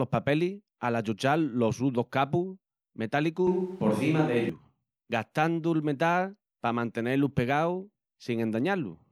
los papelis al achuchal los sus dos cabus metálicus por cima dellus, gastandu'l metal pa mantenel-lus pregaus sin endañar-lus.